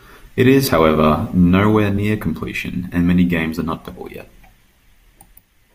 It is, however, nowhere near completion and many games are not playable yet.